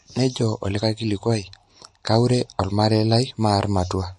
Nejo olikae kilikuai:"kaure olmarei lai maar matua".